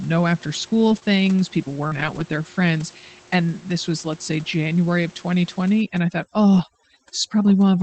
no after school things, people weren't out with their friends. And this was, let's say, January of 2020. And I thought, oh, this is probably one of our